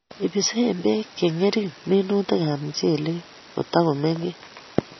Ibisee beek cheng'ering' minutikab mchelek kotakomengech